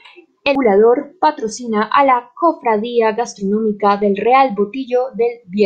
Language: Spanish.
El Regulador patrocina a la Cofradía Gastronómica del Real Botillo del